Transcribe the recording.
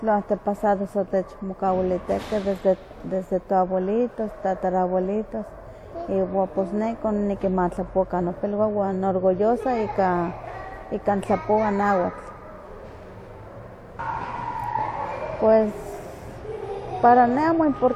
lo antepasdos otechmokawilihtehkeh, desde to abuelitos, tatarabuelitos, iwa pues ne ihkon nihneki ma tlapowakan nopilwah, wan orgullosa ika ika nitlapowa nahuatl. pues para ne muy